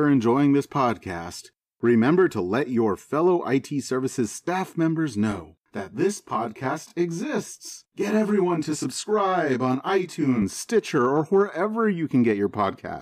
enjoying this podcast. Remember to let your fellow IT services staff members know that this podcast exists. Get everyone to subscribe on iTunes, Stitcher, or wherever you can get your podcasts.